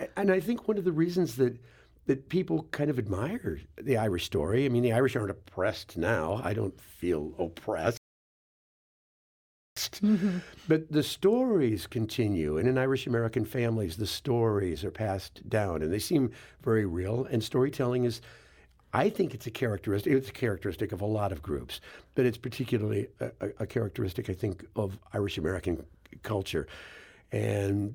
and I think one of the reasons that that people kind of admire the Irish story. I mean, the Irish aren't oppressed now. I don't feel oppressed. Mm-hmm. But the stories continue. And in Irish American families, the stories are passed down and they seem very real. And storytelling is, I think it's a characteristic, it's a characteristic of a lot of groups, but it's particularly a, a characteristic, I think, of Irish American culture. And